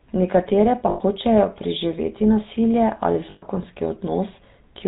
Nekatere pa hočejo preživeti nasilje ali zakonski odnos, ki